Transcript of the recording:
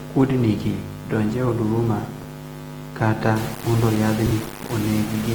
kudni gi donje oduma ata mondo jathni okethgi